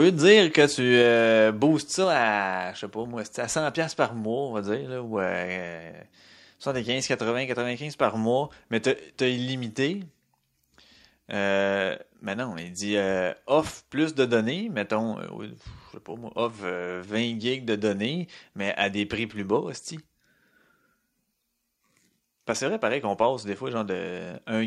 lieu de dire que tu euh, boostes ça à, je sais pas moi, à 100$ par mois, on va dire, ou à 75, 80, 95 par mois, mais t'as es illimité. Euh, mais non, il dit euh, offre plus de données, mettons, je sais pas moi, offre 20 gigs de données, mais à des prix plus bas, aussi. Parce c'est vrai, pareil, qu'on passe des fois genre de 1